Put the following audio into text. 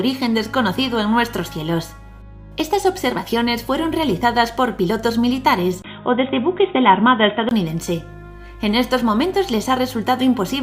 origen desconocido en nuestros cielos. Estas observaciones fueron realizadas por pilotos militares o desde buques de la Armada estadounidense. En estos momentos les ha resultado imposible